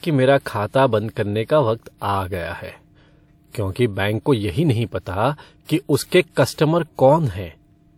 कि मेरा खाता बंद करने का वक्त आ गया है, क्योंकि बैंक को यही नहीं पता कि उसके कस्टमर कौन हैं।